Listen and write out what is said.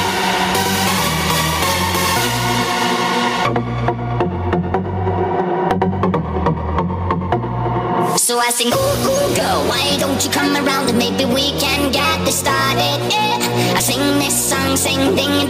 So I sing, ooh, ooh, girl, why don't you come around and maybe we can get this started, eh? I sing this song, sing ding a